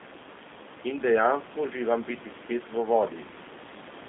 In dejansko uživam biti spet v vodi.